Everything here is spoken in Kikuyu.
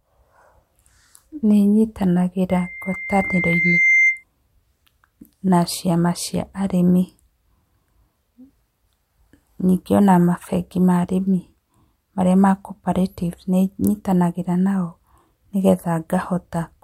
Nĩ nyitanagĩra ngwataniro-inĩ na ciama cia arĩmi, ningĩ ona mabengi ma arĩmi marĩa ma Cooperative nĩ nyitanagĩra nao nĩgetha ngahota